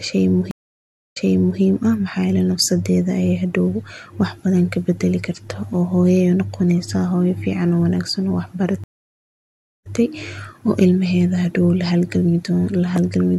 shey muxiim ah maxayele nafsadeda ayay hadow wax badan kabadalikarta, oo nogoneysa hoyo fican oo wanagsan, oo wax baratey, oo ilmaheda hadow lahalgami